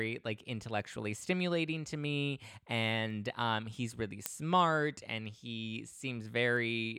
like intellectually stimulating to me and um, he's really smart and he seems seems very